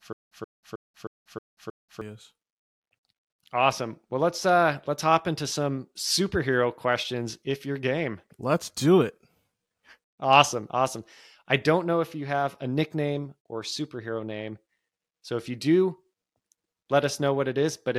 is. Awesome. Well, let's uh let's hop into some superhero questions if you're game. Let's do it. Awesome. Awesome. I don't know if you have a nickname or superhero name. So if you do, let us know what it is, but